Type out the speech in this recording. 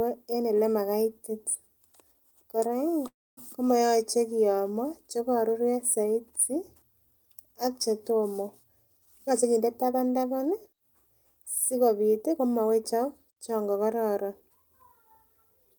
en elemakaitit. Kora ih komoyoche kiyomo chekoruryo soiti ak chetomo. Yoche kinde taban taban ih sikobit komowechok chon kokororon